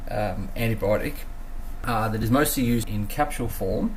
um, antibiotic uh, that is mostly used in capsule form